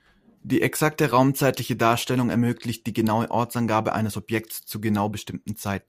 Die exakte raumzeitliche Darstellung ermöglicht die genaue Ortsangabe eines Objekts zu genau bestimmten Zeiten.